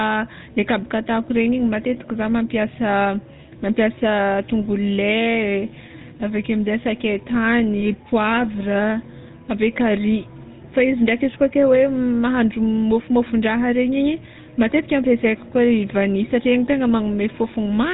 raha le kabaka ataoko regny igny matetiky zah mampiasa mampiasa tongolo ley, sakaitany, poavra ave kary; fa izy ndraiky izy koa ke hoe mahandro môfomôfondraha regny igny matetiky ampiasaiko koa i vania satria io tegna magnome fofogny